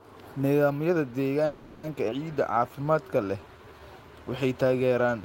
Nidaamyada deegaanka ciidda caafimaadka leh waxay taageeraan